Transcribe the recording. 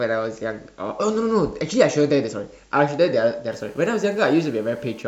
when I was young uh oh no no no actually I shouldn't tell you this story I should tell you the other the other story when I was younger I used to be a very patriotic